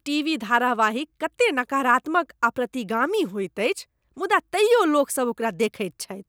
TV धारावाहिक कतेक नकारात्मक आ प्रतिगामी होइत अछि मुदा तैयो लोकसभ ओकरा देखैत छथि।